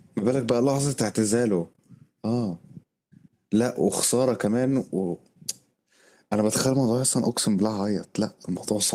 ما بالك بقى لحظة اعتزاله آه لا وخسارة كمان و... أنا بتخيل الموضوع أصلا أقسم بالله هعيط لا الموضوع صعب